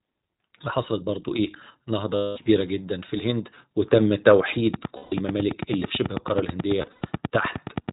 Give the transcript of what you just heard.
ما حصلت برضو ايه نهضة كبيرة جدا في الهند وتم توحيد الممالك اللي في شبه القارة الهندية تحت